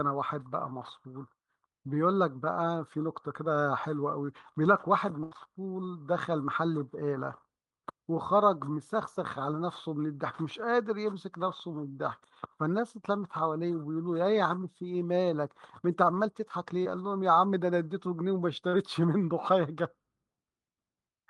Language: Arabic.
انا واحد بقى مفصول بيقول لك بقى في نقطة كده حلوة قوي بيقول لك واحد مفصول دخل محل بقالة وخرج مسخسخ على نفسه من الضحك مش قادر يمسك نفسه من الضحك فالناس اتلمت حواليه وبيقولوا يا يا عم في ايه مالك ما انت عمال تضحك ليه قال لهم يا عم ده انا اديته جنيه وما اشتريتش منه حاجة